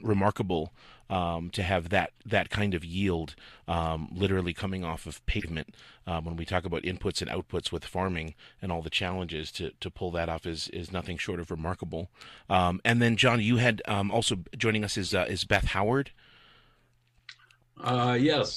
remarkable um, to have that that kind of yield um, literally coming off of pavement. Um, when we talk about inputs and outputs with farming and all the challenges to to pull that off is is nothing short of remarkable. Um, and then John, you had also joining us is uh, is Beth Howard. Uh, yes.